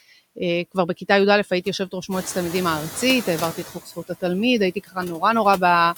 אה, כבר בכיתה י"א, הייתי יושבת ראש מועצת תלמידים הארצית, העברתי את חוק זכויות התלמיד, הייתי ככה נורא נורא ב, אה,